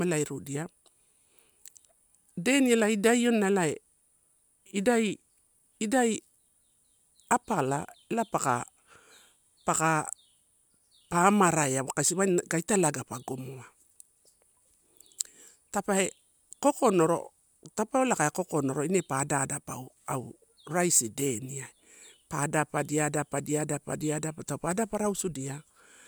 irudia, deni elai idai iona elae, idai, idai apala lapaka paka amaraea kaisi waini ga itali pa gomoa. Tape kokonoro, tapeuwaela pe kokonoro ine pa ada ada paeu au raisi deniai pa adapadia, adapadia, adapadia, adapadia, taupe adapa rausu dia,